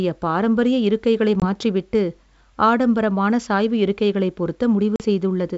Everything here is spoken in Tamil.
பாரம்பரிய இருக்கைகளை மாற்றிவிட்டு ஆடம்பரமான சாய்வு இருக்கைகளை பொருத்த முடிவு செய்துள்ளது.